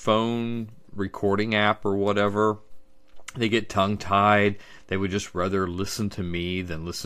phone recording app or whatever. They get tongue tied. They would just rather listen to me than listen